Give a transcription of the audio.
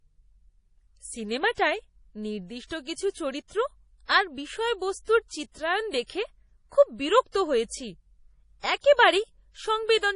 সিনেমাটায় নির্দিষ্ট কিছু চরিত্র আর বিষয়বস্তুর চিত্রায়ণ দেখে খুব বিরক্ত হয়েছি। একেবারেই সংবেদনশীল